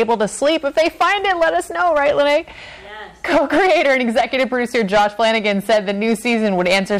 able to sleep. If they find it, let us know, right, Lene? Co-creator and executive producer Josh Flanagan said the new season would answer